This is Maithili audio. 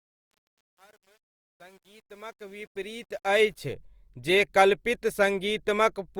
ई मनोधर्म सङ्गीतमक विपरीत अछि, जे कल्पित सङ्गीतमक